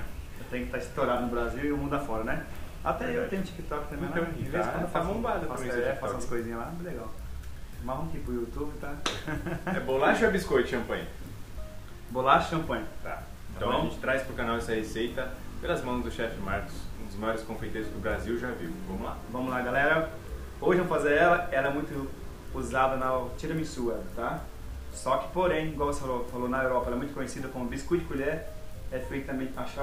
tem que estar tá estourado no Brasil e o mundo afora, né? Até eu tenho TikTok também, então, né? De vez em quando tá bombado faço, também. É, faço umas coisinhas lá, é legal. Marrom aqui pro YouTube, tá? É bolacha ou biscoito de champanhe? Bolacha e champanhe. Tá. Então, então a gente traz pro canal essa receita pelas mãos do chefe Marcos, um dos maiores confeiteiros que o Brasil já viu. Vamos lá? Vamos lá, galera. Hoje eu vou fazer ela, ela é muito usada na tiramisu, é, tá? Só que porém, igual você falou, falou, na Europa, ela é muito conhecida como biscoito de colher, é feito também a